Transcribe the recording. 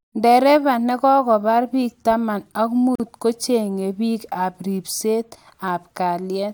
Dereva nokopar bik taman ak muut kocheenge bik ap ripset�ap�kaliet